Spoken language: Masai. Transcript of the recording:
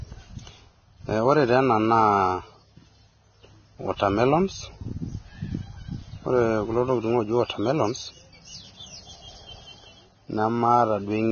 Ore taa ena naa watermelon ore kulo tokitin ooji watermelon namaata duo